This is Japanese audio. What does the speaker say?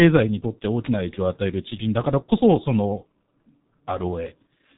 済にとって大きな影響を与える地銀だからこそその ROA